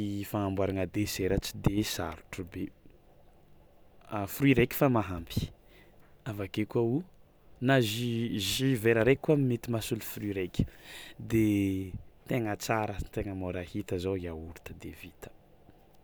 fanamboaragna desera tsy de sarotro be a fruit raiky fa mahampy, avy ake koa o na jus jus vera raiky koa mety mahasolo fruit raiky de tegna tsara tegna môra hita zao yaourt de vita.